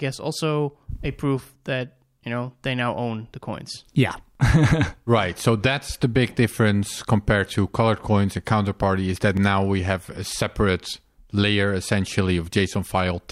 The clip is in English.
guess also a proof that you know they now own the coins. Yeah. right. So that's the big difference compared to colored coins and counterparty is that now we have a separate layer essentially of JSON file